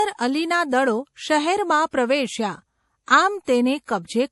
અલીના દળો શહેરમાં પ્રવેશ્યા, આમ તેને કબજે